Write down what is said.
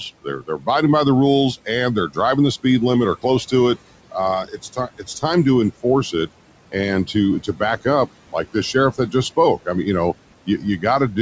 They're they're abiding by the rules and they're driving the speed limit or close to it. Uh, it's time it's time to enforce it and to to back up like the sheriff that just spoke. I mean, you know, you, you got to